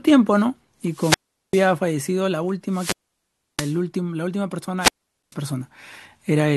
tiempo, ¿no? fallecido la última último, la última persona persona, era